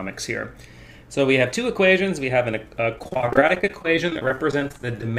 here. So we have two equations. We have an, a quadratic equation that represents the